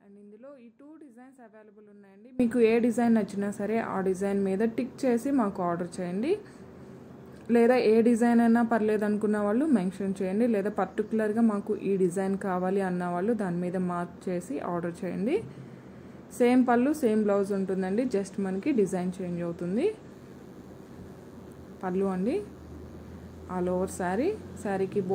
మీకు ఏ డిజైన్ నచ్చినా సరే ఆ డిజైన్ మీద టిక్ చేసి మాకు ఆర్డర్ చేయండి లేదా ఏ డిజైన్ అయినా పర్లేదు అనుకున్న వాళ్ళు మెన్షన్ చేయండి లేదా పర్టికులర్గా మాకు ఈ డిజైన్ కావాలి అన్న వాళ్ళు దాని మీద మార్క్ చేసి ఆర్డర్ చేయండి సేమ్ పళ్ళు సేమ్ బ్లౌజ్ ఉంటుందండి జస్ట్ మనకి డిజైన్ చేంజ్ అవుతుంది పళ్ళు అండి ఆల్ ఓవర్ శారీ శారీకి